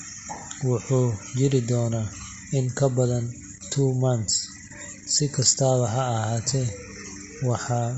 wuxuu jiri karaa in ka badan two months. Si kastaba ha ahaatee, waxaa